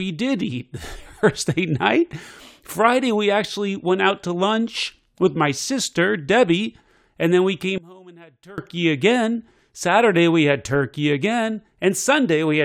did eat Thursday night. Friday, we actually went out to lunch with my sister, Debbie, and then we came home and had turkey again. Saturday, we had turkey again, and Sunday, we